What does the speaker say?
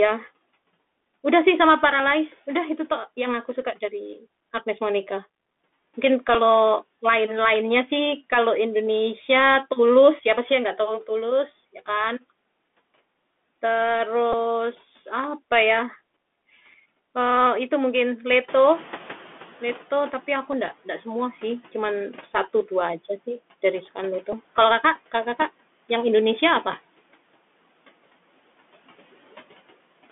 ya? Udah sih sama Paralyze. Udah itu toh yang aku suka dari Agnes Monica. Mungkin kalau lain-lainnya sih, kalau Indonesia Tulus, siapa sih yang nggak tahu Tulus, ya kan? Terus apa ya? Eh itu mungkin Leto, Leto. Tapi aku nggak nggak semua sih, cuman satu dua aja sih dari sukan Leto. Kalau kakak, kakak, kakak yang Indonesia apa?